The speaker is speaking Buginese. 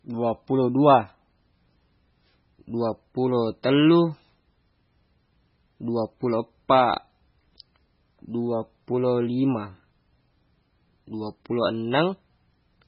duappulo dua duappulo tellu duappulo eppa duappulo lima duappulo enneng